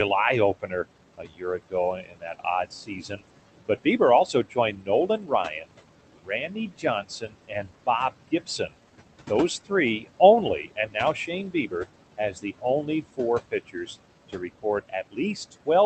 July opener a year ago in that odd season. But Bieber also joined Nolan Ryan Randy Johnson, and Bob Gibson. Those three only, and now Shane Bieber as the only four pitchers to record at least 12